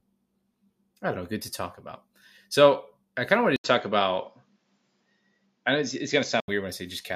I don't know, good to talk about. So I kind of want to just talk about, and it's, it's going to sound weird when I say just